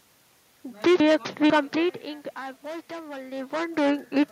These were complete inks; I was the only one doing it